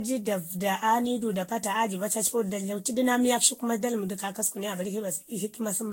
da vəda aa ni du da pata aa jiba cacpau da dlauci du naa miyak shi kuma da ləmu du kaakasku ne aa ramek shi hikima sən